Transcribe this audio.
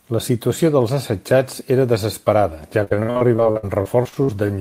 La situació dels assetjats era desesperada, ja que no arribaven reforços